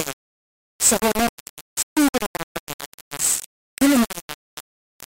soho nen alie mas kui boroboro ponig, a lie mas kiling neieg a plaua bate